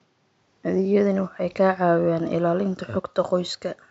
Adeegyadani waxay ka caawiyaan ilaalinta xogta qoyska.